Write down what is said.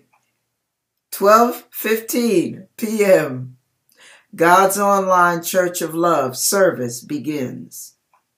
12:15 p.m. God's online Church of Love service begins.